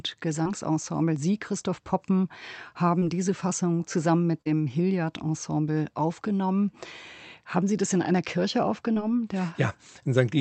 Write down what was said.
Gesangsensemble. Sie, Christoph Poppen, haben diese Fassung zusammen mit dem Hilliard Ensemble aufgenommen. Haben Sie das in einer Kirche aufgenommen? ja, in St.